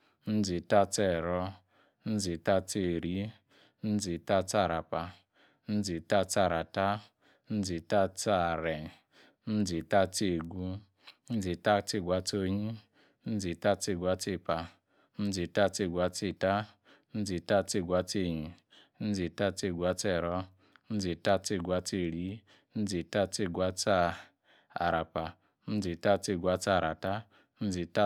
mzi-eta-atiero mzi-eta-atieri, mzi-eta-atiearanyi, mzi-eta-atiearata, mzi-eta-atiegu, mzi-eta-atieanyin, mzi-eta-atiegu, mzi-eta-atiegu-atieanyin, mzi-eta-atiegu-atiepa, mzi-eta-atiegu-atieta. mzi-eta-atiegu-atienyin, mzi-eta-ategu-atiero, mzi-eta-ategu-atieri, mzi-eta-ategu-atiearapa, mzi-eta-ategu-atieratar